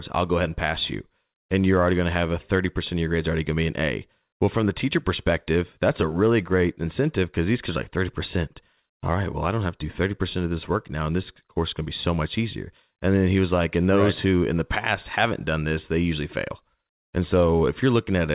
I'll go ahead and pass you. And you're already going to have a 30% of your grades already going to be an A. Well, from the teacher perspective, that's a really great incentive because these kids are like 30%. All right, well, I don't have to do 30% of this work now, and this course is going to be so much easier. And then he was like, and those right. who in the past haven't done this, they usually fail. And so if you're looking at